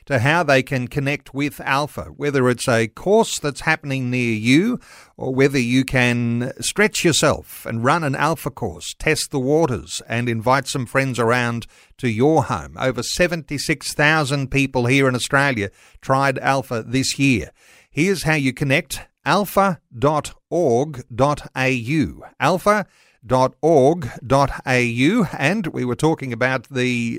to how they can connect with Alpha, whether it's a course that's happening near you or whether you can stretch yourself and run an Alpha course, test the waters, and invite some friends around to your home. Over 76,000 people here in Australia tried Alpha this year. Here's how you connect alpha.org.au. Alpha storybook.org.au. And we were talking about the